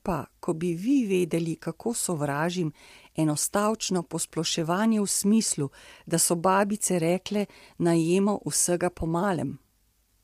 pa, ko bi vi vedeli, kako sovražim enostavčno posploševanje v smislu, da so babice rekle, naj jemo vsega po malem!